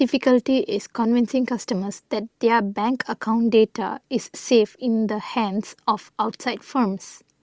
difficulty is convincing customers that their bank account data is safe in the hands of outside firms